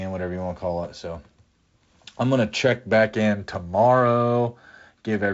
whatever you want to call it. So I'm going to check back in tomorrow, give